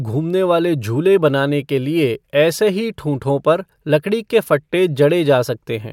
घूमने वाले झूले बनाने के लिए ऐसे ही ठूंठों पर लकड़ी के फट्टे जड़ें जा सकते हैं।